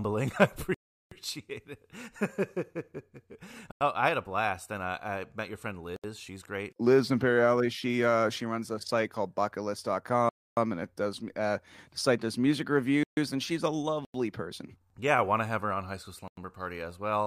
humbling. I appreciate it. oh, I had a blast, and I, I, met your friend Liz. She's great. Liz Imperiale. She uh, she runs a site called BucketList.com, and it does uh, the site does music reviews, and she's a lovely person. Yeah, I want to have her on High School Slumber Party as well.